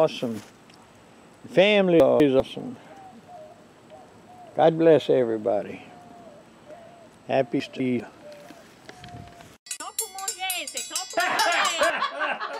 awesome. Family is awesome. God bless everybody. Happy Easter.